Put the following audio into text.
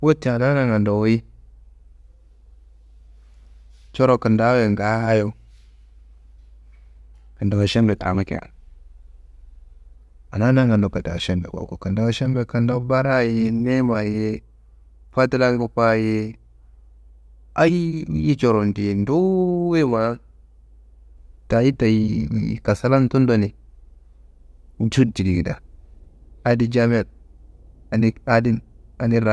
Wote ana nangando wuyi, coro kintawuyen ngaayo, kintawu ašembe saangukea, ana nangando kintawu ašembea goko, kintawu ašembea kintawu bara ye, niyima ye, fadla ngufa ye, ayiye coron diye, nduwu ye ma dayi teyi, kasalan tunu do ni, juhut jidi kida. Adi jamiye, andi na adin, andi